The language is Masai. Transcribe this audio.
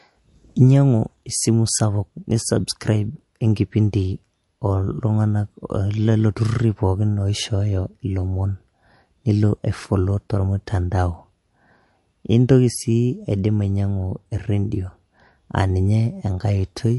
Inyang'u esimu sapuk, ni subscribe enkipindi oltung'anak lelo turrurri pookin oishooyo ilomon. Nilo ai follow tolmutandao. Intoki si aidim ainyang'u erredio, aninye enkae oitoi